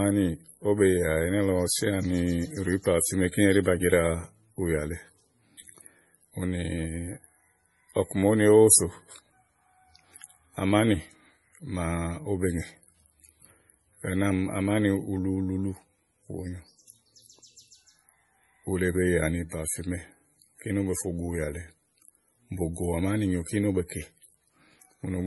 amánì ówó be yìà ɛnɛlɔ sĩã ni rìí parfuiméè úni ɛɖí ba jra ùyà lèe úni ɔku ma úni úni sò amánì màa ówó be ŋè ɛnɛ́ àámi amáni uluuluulu wòó nyo ule be yìàni parfùìméè, kíni ówó bo fo gu ùyà lèe. bògò ámánì nyòo kíni ówó be kè, ú no